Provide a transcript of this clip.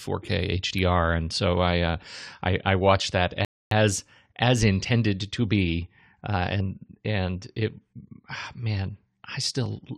4K HDR, and so I uh, I, I watched that as as intended to be uh, and and it, ah, man, I still